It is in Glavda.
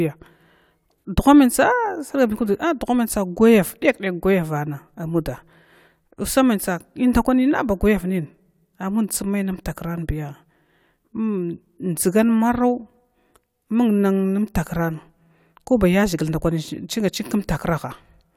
dughwa mantsa sarga kdʒa a gayau dakdak gwayavana amud a usamaits inda kwani na ba gavayavnin amuda, tsm mainm takraabiya nn dʒan marau mung nmatakran koba yaʒhiglandkwi chinga ching km takraha,